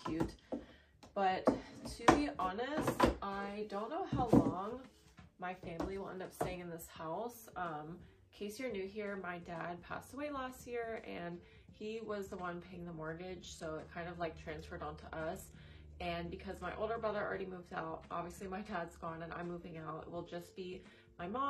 cute. But to be honest, I don't know how long my family will end up staying in this house. Um, case you're new here, my dad passed away last year and he was the one paying the mortgage. So it kind of like transferred onto us. And because my older brother already moved out, obviously my dad's gone and I'm moving out. It will just be my mom